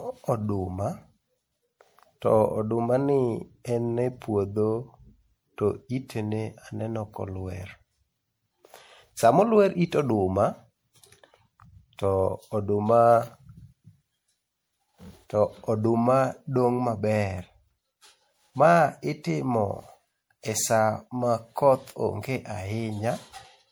oduma, to odumani en e puodho, to itene aneno ka olwer. Sama olwer it oduma, to oduma dong' maber. Ma itimo e sama koth onge ahinya,